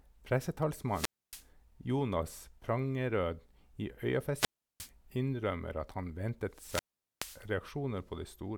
Pressetalsmann Jonas Prangerød i Øyafestivalen innrømmer at han ventet reaksjoner på det store